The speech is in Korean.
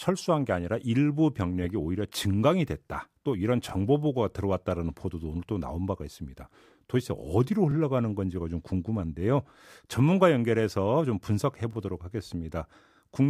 철수한 게 아니라 일부 병력이 오히려 증강이 됐다. 또 이런 정보 보고가 들어왔다라는 보도도 오늘 또 나온 바가 있습니다. 도대체 어디로 흘러가는 건지가 좀 궁금한데요. 전문가 연결해서 좀 분석해 보도록 하겠습니다.